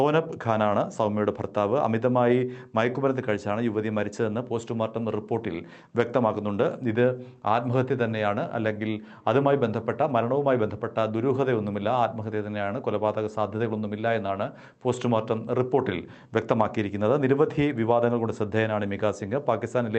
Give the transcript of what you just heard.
സോനബ് ഖാനാണ് സൗമ്യയുടെ ഭർത്താവ് അമിതമായി മയക്കുമരുന്ന് കഴിച്ചാണ് യുവതി മരിച്ചതെന്ന് പോസ്റ്റ്മോർട്ടം റിപ്പോർട്ടിൽ വ്യക്തമാക്കുന്നുണ്ട് ഇത് ആത്മഹത്യ തന്നെയാണ് അല്ലെങ്കിൽ അതുമായി ബന്ധപ്പെട്ട മരണവുമായി ബന്ധപ്പെട്ട ദുരൂഹതയൊന്നുമില്ല ആത്മഹത്യ തന്നെയാണ് കൊലപാതക സാധ്യതകളൊന്നുമില്ല എന്നാണ് പോസ്റ്റ്മോർട്ടം റിപ്പോർട്ടിൽ വ്യക്തമാക്കിയിരിക്കുന്നത് നിരവധി വിവാദങ്ങൾ കൊണ്ട് ശ്രദ്ധേയനാണ് മികാസി സിംഗ് പാകിസ്ഥാനിലെ